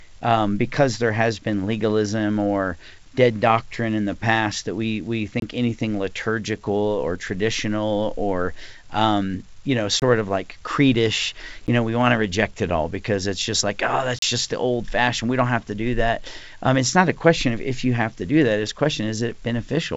um, because there has been legalism or dead doctrine in the past that we we think anything liturgical or traditional or um, you know, sort of like creedish, you know, we want to reject it all because it's just like, oh, that's just the old fashioned. We don't have to do that. Um, it's not a question of if you have to do that. It's a question, is it beneficial?